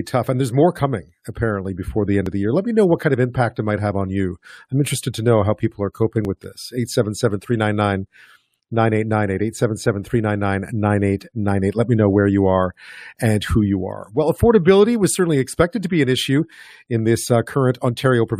tough. And there's more coming apparently before the end of the year. Let me know what kind of impact it might have on you. I'm interested to know how people are coping with this. 877 399 9898 877 399 Let me know where you are and who you are. Well, affordability was certainly expected to be an issue in this uh, current Ontario